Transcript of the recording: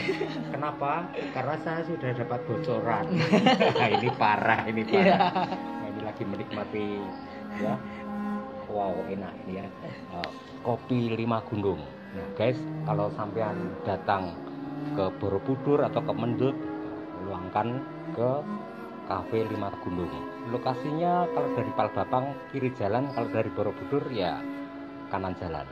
Kenapa? Karena saya sudah dapat bocoran. nah, ini parah, ini iya. parah. Ya. ini lagi menikmati ya wow enak ini ya uh, kopi lima gunung nah guys kalau sampean datang ke Borobudur atau ke Mendut luangkan ke kafe Lima gunung lokasinya kalau dari Palbapang kiri jalan kalau dari Borobudur ya kanan jalan